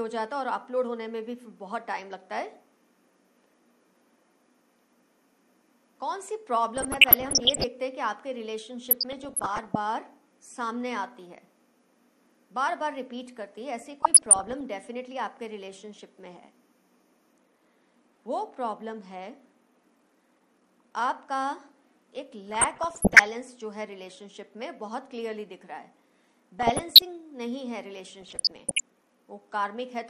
हो जाता है और अपलोड होने में भी बहुत टाइम लगता है कौन सी प्रॉब्लम है पहले हम ये देखते हैं कि आपके रिलेशनशिप में जो बार बार सामने आती है बार बार रिपीट करती है ऐसी कोई प्रॉब्लम डेफिनेटली आपके रिलेशनशिप में है वो प्रॉब्लम है आपका एक लैक ऑफ बैलेंस जो है रिलेशनशिप में बहुत क्लियरली दिख रहा है बैलेंसिंग नहीं है रिलेशनशिप में वो कार्मिक है